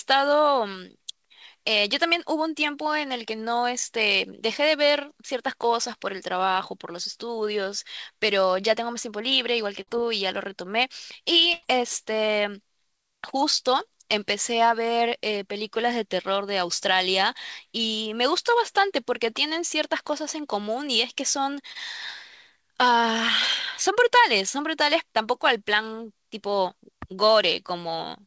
estado, mm, eh, yo también hubo un tiempo en el que no, este, dejé de ver ciertas cosas por el trabajo, por los estudios, pero ya tengo más tiempo libre, igual que tú, y ya lo retomé. Y este... Justo empecé a ver eh, películas de terror de Australia y me gustó bastante porque tienen ciertas cosas en común y es que son, ah, son brutales, son brutales tampoco al plan tipo gore como